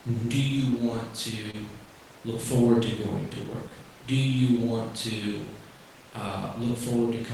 Mm-hmm. Do you want to look forward to going to work? Do you want to uh, look forward to